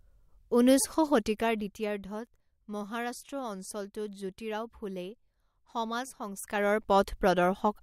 ঊনৈছ শতিকাৰ দ্বিতীয়াৰ্ধত মহাৰাষ্ট্ৰ অঞ্চলটোত জ্যোতিৰাও ফুলে সমাজ সংস্কাৰৰ পথপ্ৰদৰ্শক